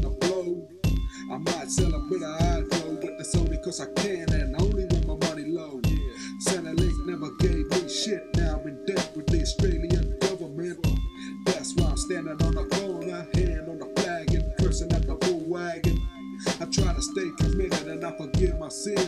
to blow. I might sell it with I eye glow, but that's only cause I can and only when my money low. Santa Lake never gave me shit, Try to stay committed and I forgive my sins